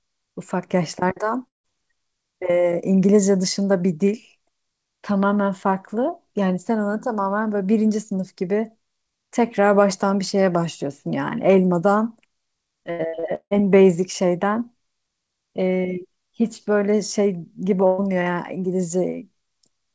ufak yaşlardan. Ee, İngilizce dışında bir dil tamamen farklı. Yani sen ona tamamen böyle birinci sınıf gibi tekrar baştan bir şeye başlıyorsun yani. Elmadan, e, en basic şeyden. Ee, hiç böyle şey gibi olmuyor ya İngilizce.